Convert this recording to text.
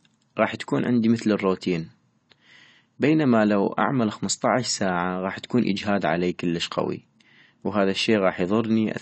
غاح تكون عندي مثل الروتين بينما لو اعمل خمصطعش ساعة غاح تكون اجهاد علي كلش قويي، وهذا الشي غاح يضرني،